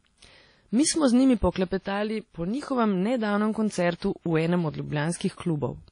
Mi smo z njimi poklepetali po njihovem nedavnem koncertu v enem od ljubljanskih klubov.